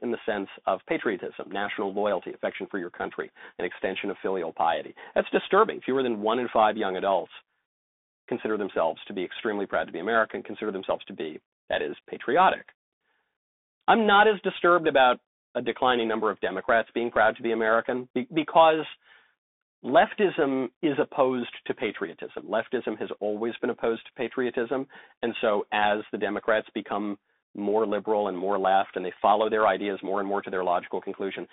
in the sense of patriotism, national loyalty, affection for your country, an extension of filial piety. That's disturbing. Fewer than one in five young adults consider themselves to be extremely proud to be American, consider themselves to be, that is, patriotic. I'm not as disturbed about a declining number of Democrats being proud to be American be- because leftism is opposed to patriotism. Leftism has always been opposed to patriotism. And so as the Democrats become more liberal and more left and they follow their ideas more and more to their logical conclusion,